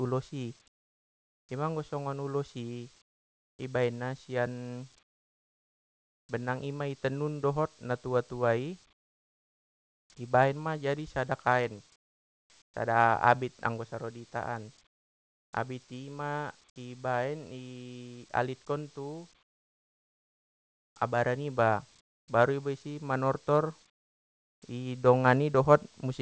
ulos i, deba anggo songon ulos i ibaenna sian benang ima i tenun dohot na tua tua i, ibaen ma jadi sada kaen, sada abit anggo saro i ita an, abit ima ibaen i alitkon tu abara niba, baru iba isi manortor i dongani dohot musik